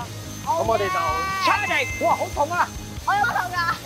咁我哋就 c 直。a 哇，好痛啊！我有托噶，